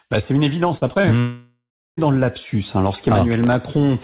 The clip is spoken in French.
bah, c'est une évidence. Après, hmm. dans le lapsus. Hein. Lorsqu'Emmanuel ah. Macron